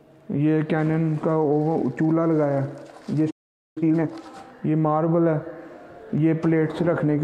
ये कैनन का चूल्हा लगाया ये स्टील में ये मार्बल है ये प्लेट्स रखने के